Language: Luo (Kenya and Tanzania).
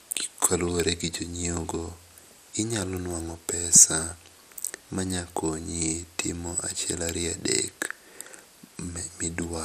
kaluore gi jo ngiewo inyalo dwaro pesa ma nya konyi timo achiel, ariyo adek mi dwaro